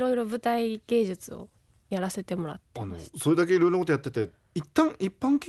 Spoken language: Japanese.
ろいろ舞台芸術をやらせてもらってあのそれだけいろんなことやってて一旦一般企